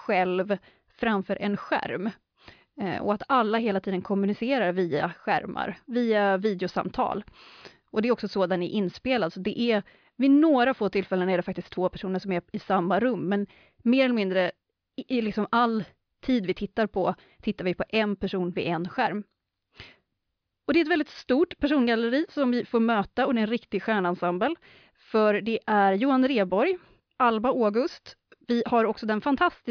själv framför en skärm. Eh, och att alla hela tiden kommunicerar via skärmar, via videosamtal. Och det är också så den är inspelad, så det är vid några få tillfällen är det faktiskt två personer som är i samma rum, men mer eller mindre i liksom all tid vi tittar på, tittar vi på en person vid en skärm. Och det är ett väldigt stort persongalleri som vi får möta och det är en riktig stjärnensemble. För det är Johan Reborg, Alba August. Vi har också den